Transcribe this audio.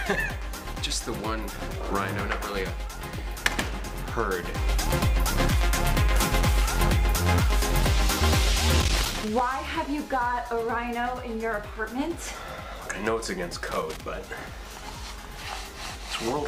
Just the one rhino, not really a herd. Why have you got a rhino in your apartment? I know it's against code, but it's World